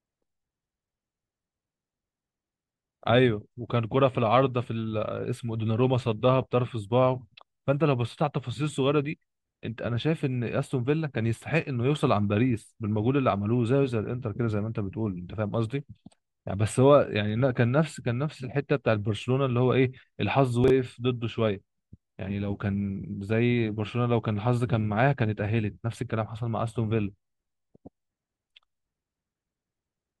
ايوه وكان كرة في العارضة في ال- اسمه دوناروما صدها بطرف صباعه فانت لو بصيت على التفاصيل الصغيرة دي انت انا شايف ان استون فيلا كان يستحق انه يوصل عن باريس بالمجهود اللي عملوه زيه زي الانتر كده زي ما انت بتقول انت فاهم قصدي يعني بس هو يعني لا، كان نفس كان نفس الحتة بتاع برشلونة اللي هو ايه الحظ وقف ضده شوية يعني لو كان زي برشلونة لو كان الحظ كان معاها كانت اتأهلت نفس الكلام حصل مع استون فيلا